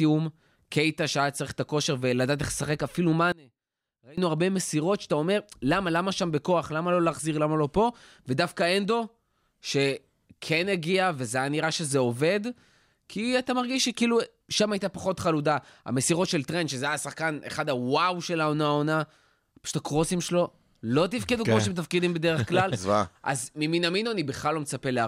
התיאום, קייטה שהיה צריך את הכושר ולדעת איך לשחק, אפילו מאנה. ראינו הרבה מסירות שאתה אומר, למה, למה שם בכוח, למה לא להחזיר, למה לא פה? ודווקא אנדו, שכן הגיע, וזה היה נראה שזה עובד, כי אתה מרגיש שכאילו שם הייתה פחות חלודה. המסירות של טרנד, שזה היה שחקן, אחד הוואו של העונה העונה, פשוט הקרוסים שלו לא תפקדו כן. כמו שמתפקידים בדרך כלל. אז ממין אמינו אני בכלל לא מצפה